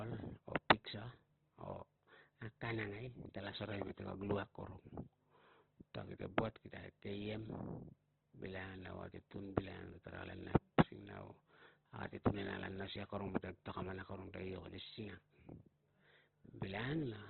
o piksa o akanangai kata la sarai mete kag lu akorong, ta kite buat, kite akeke iem, bilangang a nau ate tun bilangang ta tarala nap using nau ate tun ia, ala nasai akorong mete kag takaman akorong ta io, kate singak. Bilangang na